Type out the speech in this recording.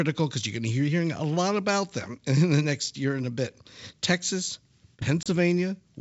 critical because you're going to be hearing a lot about them in the next year and a bit Texas, Pennsylvania,